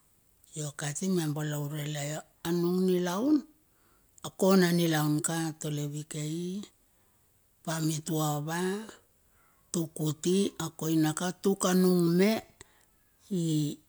Io kati mia balaure la io. Anung nilaun a kona nilaun ka atole vakei pamitua vatuk kiti. A koina ka tuk anung me